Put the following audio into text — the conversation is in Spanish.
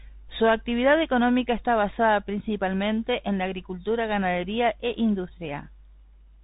Su actividad económica está basada principalmente en la agricultura, ganadería e industria.